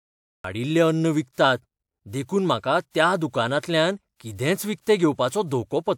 इबाडिल्लें अन्न विकतात देखून म्हाका त्या दुकानांतल्यान कितेंच विकतें घेवपाचो धोको